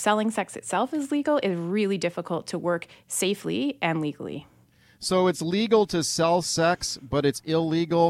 selling sex itself is legal it's really difficult to work safely and legally so it's legal to sell sex but it's illegal